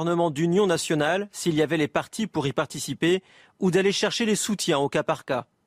gouvernement d'union nationale, s'il y avait les partis pour y participer, ou d'aller chercher les soutiens au cas par cas.